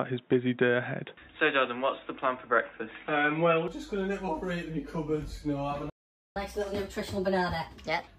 his busy day ahead. So Jordan, what's the plan for breakfast? Um, well, we're just going to nip over here to my cupboards, you know, have a nice little nutritional banana. Yeah.